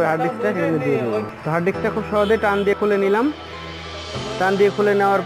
hard ডিস্কটা সেখানে দিয়ে দেবো তো হার্ড ডিস্কটা খুব সহজে টান দিয়ে খুলে নিলাম টান দিয়ে খুলে নেওয়ার